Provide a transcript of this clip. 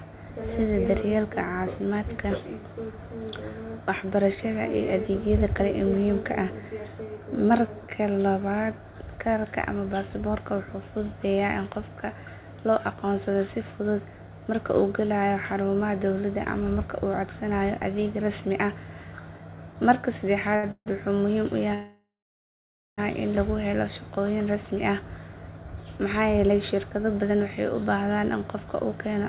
sida daryeelka caafimaadka, waxbarashada, iyo adeegyada kale ee muhiimka ah. Marka labaad, kaarka ama baasaboorka wuxuu fududeeyaa in qofka loo aqoonsado si fudud marka uu galayo xarumaha dowladda ama marka uu codsanayo adeeg rasmi ah. Marka saddexaad, wuxuu muhiim u yahay in lagu helo shaqooyin rasmi ah maxaa yeelay shirkado badan waxay u baahdaan in qofka uu keeno